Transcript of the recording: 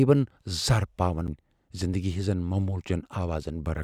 تقریباً زر پاون ، زِندگی ہنزن مومول چین آوازن برعقس۔